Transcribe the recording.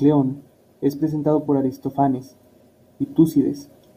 Cleón es presentado por Aristófanes y Tucídides